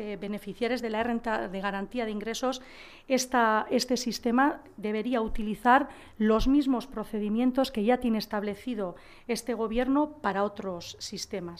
eh, beneficiarias de la renta de garantía de ingresos, este sistema debería utilizar los mismos procedimientos que ya tiene establecido este gobierno para otros sistemas,